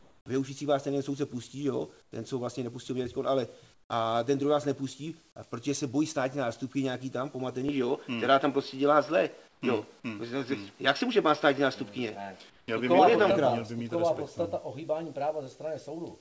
využící vás ten soudce pustí, jo, ten, co vlastně nepustil mě ale a ten druhý vás nepustí, protože se bojí státní nástupky nějaký tam pomatený, že jo, hmm. která tam prostě dělá zle. Jo. Hmm. Hmm, prostě hmm. Jak se může mát státní nástupkyně? Ne. Měl by, mít, tam krát. Měl by mít podstata no. ohýbání práva ze strany soudu